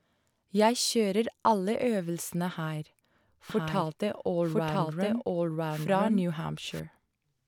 Jeg kjører alle øvelsene her, fortalte allrounderen fra New Hampshire.